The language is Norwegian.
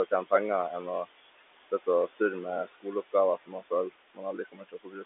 å tjene penger enn å sitte og surre med skoleoppgaver som man føler man aldri kommer til å få bruk